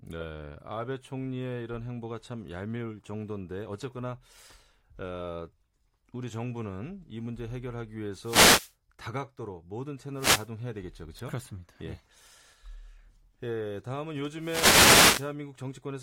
네, 아베 총리의 이런 행보가 참 얄미울 정도인데 어쨌거나 어, 우리 정부는 이 문제 해결하기 위해서 다각도로 모든 채널을 가동해야 되겠죠, 그렇죠? 그렇습니다. 예. 네. 예, 다음은 요즘에 예, 대한민국 정치권에서